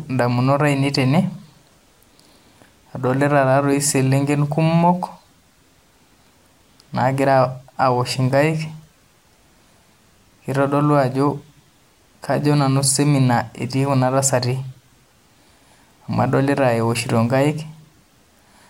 indamunot ain't tene adolita iselenken kumok naagira aaosh inkai naa kajo nanu semina etii kuna tasati adolita